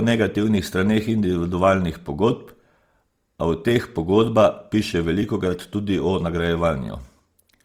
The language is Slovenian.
negativnih straneh individualnih pogodb, a v teh pogodba piše velikokrat tudi o nagrajevanju.